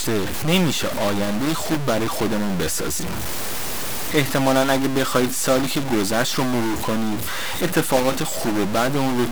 نمیشه آینده خوب برای خودمون بسازیم. احتمالا اگه بخواید سالی که گذشت رو مرور کنید اتفاقات خوب و بد اون رو